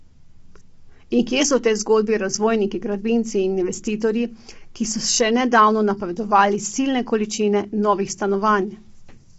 In kje so v tej zgodbi razvojniki, gradbinci in investitorji, ki so še nedavno napovedovali silne količine novih stanovanj?